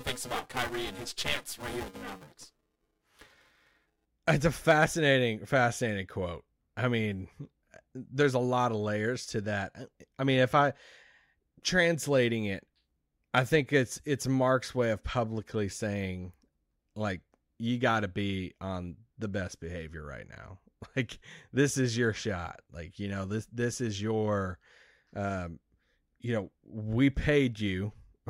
thinks about Kyrie and his chance right here with the Mavericks? It's a fascinating, fascinating quote. I mean, there's a lot of layers to that. I mean, if I translating it, I think it's it's Mark's way of publicly saying, like, you got to be on the best behavior right now. Like, this is your shot. Like, you know, this this is your, um, you know, we paid you,